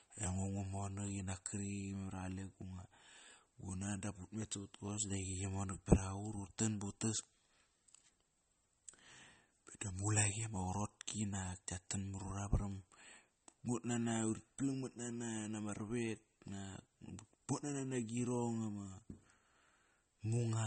aingo ngu monak nak kri mari qale gu nan dap ut met sapkos naki qi monak berak aut, utan ba utas. Meda ma ulaqi ama qarotki nak kia tan mura varam. Urit motnana, urit palang mat nana. Nama ravek nak, urit mota nana nagirong ama mungap,